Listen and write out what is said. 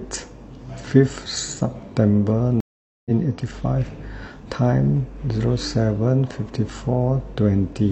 Date Fifth September nineteen eighty five Time Zero seven fifty four twenty